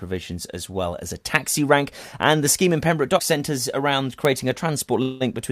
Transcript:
provisions, as well as a taxi rank. And the scheme in Pembroke Dock centres around creating a transport link between